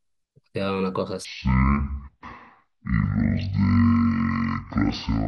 te dan una cosa así, y los de clase